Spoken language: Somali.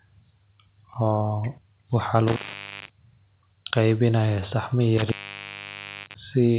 Oo waxaa luguqeybinayaa saxamo si